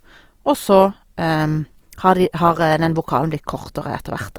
Og så har de har den vokalen blitt kortere etter hvert, da.